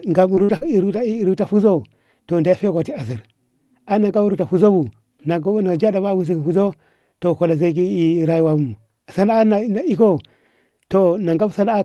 ga ruta fozo ka ande feti asir kade ka ina ruta fuzo bu na gona to kulu zui rayuwa mu sana'a na iko nanku sana'a